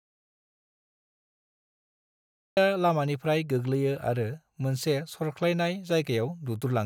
लामानिफ्राय गोग्लैयो आरो मोनसे सरख्लायनाय जायगायाव दुद्रुलाङो।